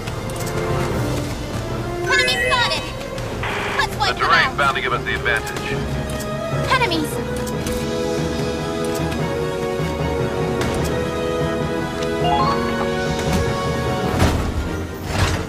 Enemy spotted! Let's wipe the terrain bound to give us the advantage. Enemies!